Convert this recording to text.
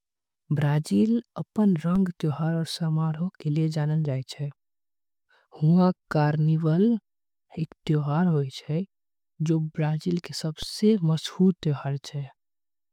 ब्राजील। अपन रंग के त्यौहार के बारे में जाने जाथे उन्हा। करीनवल त्यौहार होथे जो हर ब्राजील के सबसे। मशहूर छीये